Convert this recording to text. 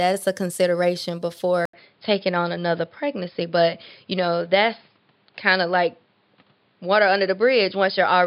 that's a consideration before taking on another pregnancy. But, you know, that's kind of like water under the bridge once you're already